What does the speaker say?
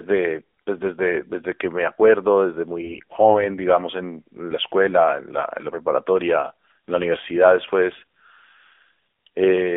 desde, pues desde, desde que me acuerdo, desde muy joven, digamos, en la escuela, en la, preparatoria, en la universidad después. Eh,